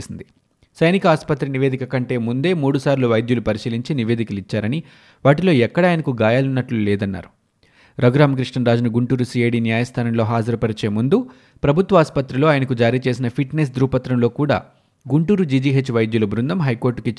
చేసింది సైనిక ఆసుపత్రి నివేదిక కంటే ముందే మూడుసార్లు వైద్యులు పరిశీలించి నివేదికలు ఇచ్చారని వాటిలో ఎక్కడ ఆయనకు గాయాలున్నట్లు లేదన్నారు రఘురామకృష్ణరాజును గుంటూరు సిఐడి న్యాయస్థానంలో హాజరుపరిచే ముందు ప్రభుత్వ ఆసుపత్రిలో ఆయనకు జారీ చేసిన ఫిట్నెస్ ధృవపత్రంలో కూడా గుంటూరు జీజీహెచ్ వైద్యుల బృందం హైకోర్టుకు